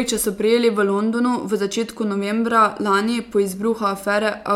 so prijeli v Londonu v začetku novembra lani po izbruhu afere